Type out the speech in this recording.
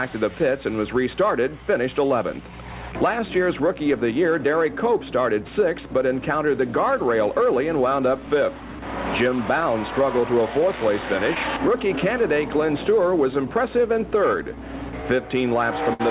to the pits and was restarted, finished 11th. Last year's Rookie of the Year, Derek Cope, started 6th but encountered the guardrail early and wound up 5th. Jim Bown struggled to a fourth-place finish. Rookie candidate Glenn Stewart was impressive in third. 15 laps from the